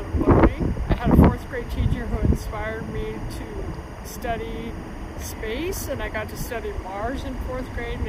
of learning. I had a fourth grade teacher who inspired me to study space and I got to study Mars in fourth grade and